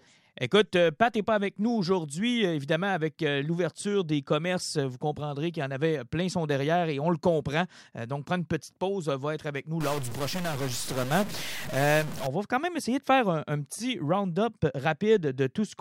Écoute, euh, Pat n'est pas avec nous aujourd'hui. Euh, évidemment, avec euh, l'ouverture des commerces, vous comprendrez qu'il y en avait plein son derrière et on le comprend. donc, prendre une petite pause, va être avec nous lors du prochain enregistrement. on va quand même essayer de faire un, petit round-up rapide de tout ce